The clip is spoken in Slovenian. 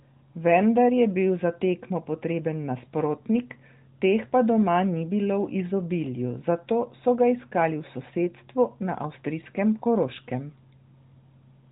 Vendar je bil za tekmo potreben nasprotnik, teh pa doma ni bilo v izobilju, zato so ga iskali v sosedstvu, na avstrijskem Koroškem.